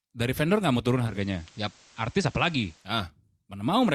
dari vendor nggak mau turun harganya. Yap. Artis apalagi. Ah. Uh Mana mau mereka